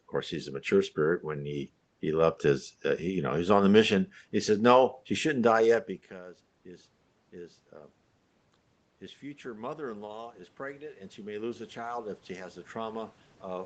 of course he's a mature spirit when he he left his uh, he, you know he was on the mission. He says no, she shouldn't die yet because his his uh, his future mother-in-law is pregnant and she may lose a child if she has the trauma of